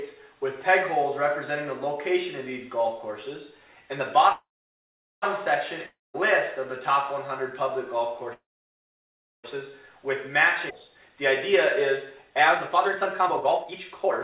with peg holes representing the location of these golf courses. And the bottom section list of the top 100 public golf courses with matching holes. The idea is, as the father and son combo golf each course,